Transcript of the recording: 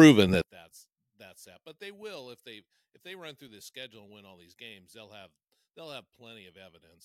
proven that that's that's that. But they will if they if they run through this schedule and win all these games, they'll have they'll have plenty of evidence